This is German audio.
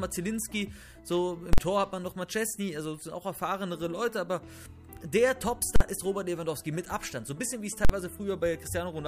Zielinski, so im Tor hat man nochmal Chesney, also sind auch erfahrenere Leute, aber der Topstar ist Robert Lewandowski mit Abstand. So ein bisschen wie es teilweise früher bei Cristiano